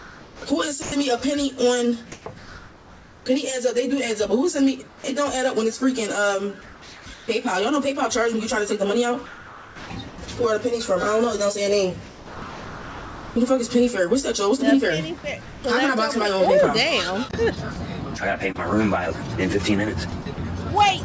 Who is sending me a penny on penny adds up. They do adds up, but who sending me? It don't add up when it's freaking um PayPal. Y'all know PayPal charges when you try to take the money out. Where the pennies from? I don't know. It don't say a name. Who the fuck is Penny Fair? What's that, Joe? What's the, Penny, penny Fair? How can I buy my own PayPal? Damn. I gotta pay my room by in 15 minutes. Wait,